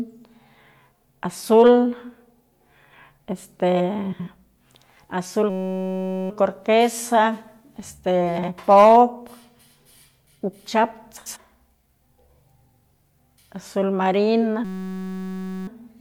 azul, este azul turquesa, este pop'pë, ukchyaps, azul marino,